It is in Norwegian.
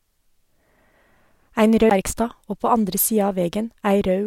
Ein raud verkstad og på andre sida av vegen, ei raud